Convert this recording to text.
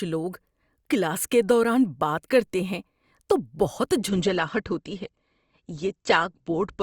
لوگ کلاس کے دوران بات کرتے ہیں تو بہت جھنجھلاہٹ ہوتی ہے۔ یہ چاک بورڈ